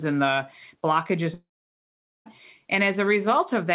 and the blockages and as a result of